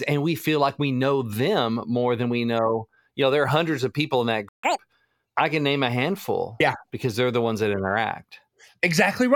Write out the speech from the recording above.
and we feel like we know them more than we know. You know, there are hundreds of people in that group. I can name a handful. Yeah, because they're the ones that interact. Exactly